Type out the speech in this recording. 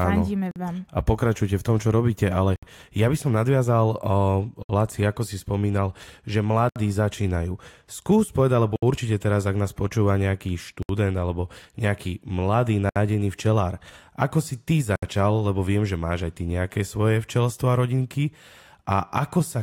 fandíme áno. vám. A pokračujte v tom, čo robíte, ale ja by som nadviazal, uh, Laci, ako si spomínal, že mladí začínajú. Skús povedať, alebo určite teraz, ak nás počúva nejaký študent alebo nejaký mladý nádený včelár, ako si ty začal, lebo viem, že máš aj ty nejaké svoje včelstvo a rodinky, a ako sa